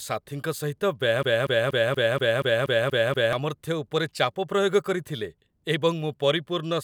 ସାଥୀଙ୍କ ସହିତ ବ୍ୟାୟାମ ସାମର୍ଥ୍ୟ ଉପରେ ଚାପ ପ୍ରୟୋଗ କରିଥିଲେ, ଏବଂ ମୁଁ ପରିପୂର୍ଣ୍ଣ